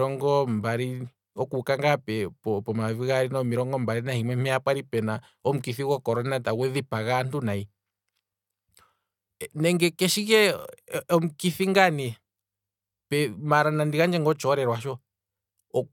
nomilongo mbali, okuuka ngaa p- pomayovi gaali nomilongo mbali nahimwe sho kwali kuna omukithi gocorona tagu dhipaga aantu nayi, nenge keshe ike omukithi ngaa ne, maala nandi gandje ngaa otshoolelwa sho,